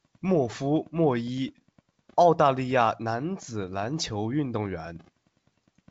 默夫·莫伊，澳大利亚男子篮球运动员。